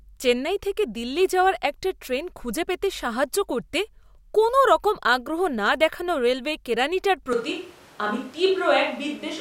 চেন্নাই থেকে দিল্লি যাওয়ার একটা ট্রেন খুঁজে পেতে সাহায্য করতে কোনওরকম আগ্রহ না দেখানো রেলওয়ে কেরানিটার প্রতি আমি তীব্র এক বিদ্বেষ